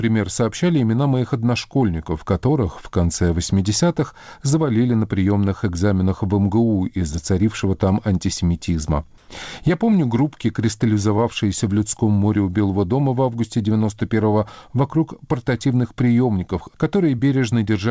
например, сообщали имена моих одношкольников, которых в конце 80-х завалили на приемных экзаменах в МГУ из-за царившего там антисемитизма – я помню группки, кристаллизовавшиеся в людском море у Белого дома в августе 91-го вокруг портативных приемников, которые бережно держали